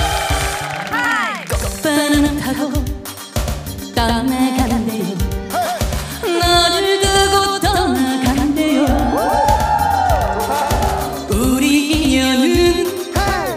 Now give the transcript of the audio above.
떠나간대요 너를 두고 떠나간대요 우리 인연은